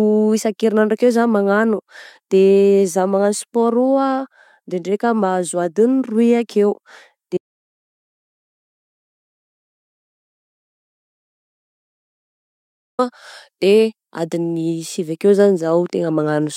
isan-kerinandro akeo za magnano de za magnano sport io ah, ndraindraika aho mahazo adin'ny roy akeo, de ah de adiny sivy akeo zany zaho tegna magnano